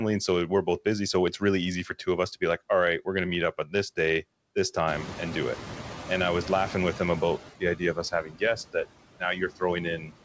and so we're both busy. So it's really easy for two of us to be like, all right, we're going to meet up on this day, this time, and do it. And I was laughing with him about the idea of us having guests that now you're throwing in